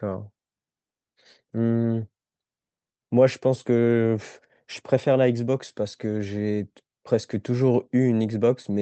Hmm. Moi, je pense que pff, je préfère la Xbox parce que j'ai t- presque toujours eu une Xbox, mais